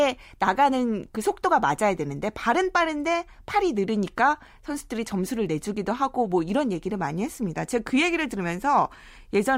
나가는 그 속도가 맞아야 되는데 발은 빠른데 팔이 느리니까 선수들이 점수를 내주기도 하고 뭐 이런 얘기를 많이 했습니다. 제가 그 얘기를 들으면서 예전에